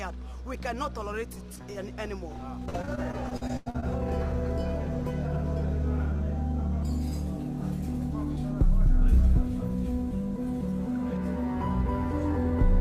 We cannot tolerate it anymore.